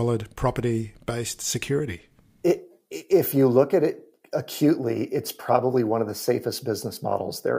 solid property based security. It, if you look at it acutely, it's probably one of the safest business models there